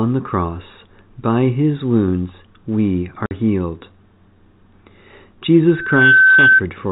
the cross. By his wounds we are healed. Jesus Christ suffered for